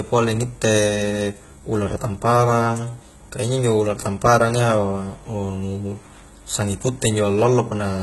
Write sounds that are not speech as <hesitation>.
pole ngitte <hesitation> ulara tamparang ka inj-injo ulara tamparang a iya <unintelligible> sanging ku utte injo allo-allo punna